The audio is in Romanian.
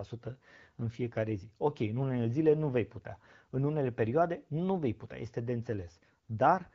110% în fiecare zi. Ok, în unele zile nu vei putea, în unele perioade nu vei putea, este de înțeles. Dar